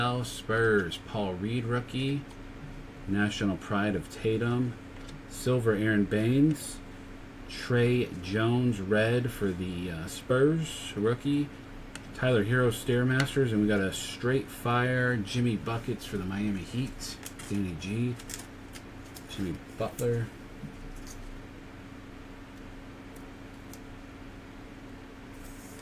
Spurs. Paul Reed rookie. National Pride of Tatum. Silver Aron Baynes. Tre Jones red for the uh, Spurs rookie. Tyler Herro Stairmasters. And we got a straight fire Jimmy Buckets for the Miami Heat. Danny G. Jimmy Butler.